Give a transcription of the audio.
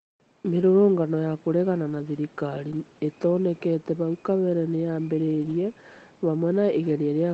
Mĩrũrũngano ya kũregana na thirikari ĩtonekete hau kabere nĩ yaambirie hamwe na igerea rĩa